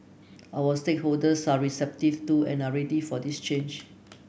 our stakeholders are receptive to and are ready for this change